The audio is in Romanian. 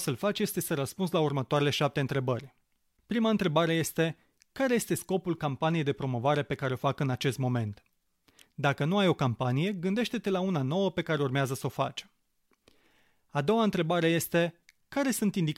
să-l faci este să răspunzi la următoarele șapte întrebări. Prima întrebare este, care este scopul campaniei de promovare pe care o fac în acest moment? Dacă nu ai o campanie, gândește-te la una nouă pe care urmează să o faci. A doua întrebare este, care sunt